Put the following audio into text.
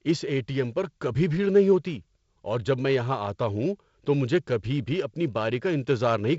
us A T M پر کبھی بھیڑ نہیں ہوتی اور جب میں یہاں آتا ہوں تو مجھے کبھی بھی اپنی باری کا انتظار نہیں